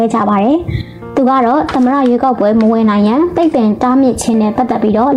ဲ့ကြပါတယ်။သူကတော့တမရရွေးကောက်ပွဲမဝင်နိုင်ရန်ပိတ်ပင်တားမြစ်ခြင်းနဲ့ပတ်သက်ပြီးတော့